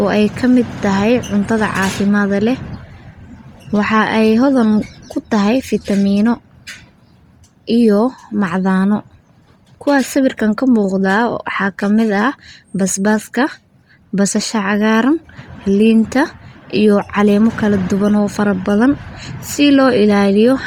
oo ay kamid tahay cuntada cafimdka lah, waxah ay hordan ku tahay vitamino, iyo macdano kuwa siwirka ka muqda wax kamid ah, baas baska, basasha cagaran linta, calamao kle dugan oo farabadan si lo ila aliyo